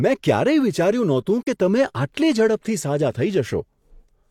મેં ક્યારેય વિચાર્યું નહોતું કે તમે આટલી ઝડપથી સાજા થઈ જશો.